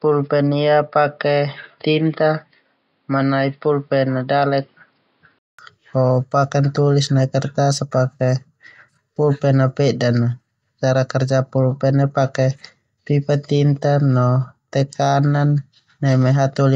Pulpen ia pake tinta manai pulpen na dalek ho paken neu tulis nai kertas pake pulpen a pedan a. Cara kerja pulpen pake pipa tinta no tekanan neme hataholi